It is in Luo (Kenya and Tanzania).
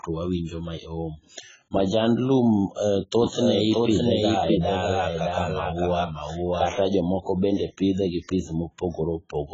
to wawinjo mayom. Majand lum thothne ipidhega e dala kaka maua, kata jomoko bende pidhe gi pidh mopogore opogore.